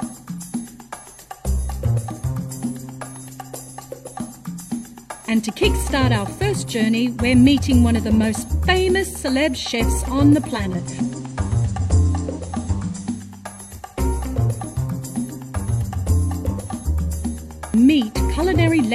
And to kickstart our first journey, we're meeting one of the most famous celeb chefs on the planet. Meet culinary